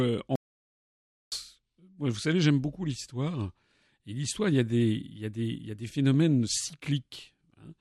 Euh, en pense. vous savez, j'aime beaucoup l'histoire. Et l'histoire, il y, a des, phénomènes cycliques. Hein.